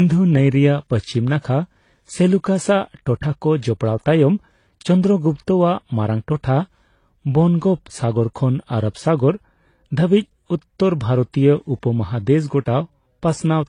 ᱥᱤᱱᱫᱷᱩ ᱱᱟᱹᱤ ᱨᱮᱭᱟᱜ ᱯᱟᱹᱪᱷᱤᱢ ᱱᱟᱠᱷᱟ ᱥᱮᱞᱩᱠᱟᱥᱼᱟᱜ ᱴᱚᱴᱷᱟᱠᱚ ᱡᱚᱯᱚᱲᱟᱣ ᱛᱟᱭᱚᱢ, ᱪᱚᱱᱫᱨᱚ ᱜᱩᱯᱛᱚᱼᱟᱜ ᱢᱟᱨᱟᱝ ᱴᱚᱴᱷᱟ ᱵᱚᱱᱜᱚᱯᱥᱟᱜᱚᱨ ᱠᱷᱚᱱ ᱟᱨᱚᱵ ᱥᱟᱜᱚᱨ ᱫᱷᱟᱹᱵᱤᱪ ᱩᱛᱛᱟᱹᱨ ᱣᱟᱨᱚᱛᱤᱭᱟᱹ ᱩᱯᱚᱢᱚᱦᱟᱫᱮᱥ ᱜᱚᱴᱟ ᱯᱟᱥᱱᱟᱣ